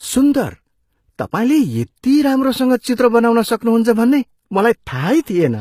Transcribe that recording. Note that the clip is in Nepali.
सुन्दर! तपाईँले यति राम्रोसँग चित्र बनाउन सक्नुहुन्छ भन्ने मलाई थाहै थिएन!